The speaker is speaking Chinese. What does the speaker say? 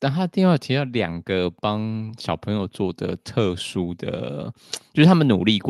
但他第二提到两个帮小朋友做的特殊的，就是他们努力